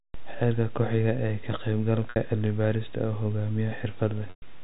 Heerka ku xiga ee ka qaybgalka: cilmi-baadhista uu hogaamiyo xirfadle